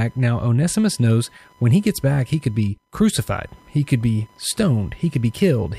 back, now Onesimus knows when he gets back, he could be crucified, he could be stoned, he could be killed,